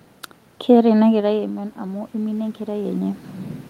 keeta ina kerai emion amuu iminie enkerai enye